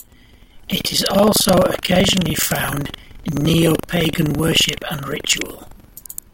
It is also occasionally found in NeoPagan worship and ritual.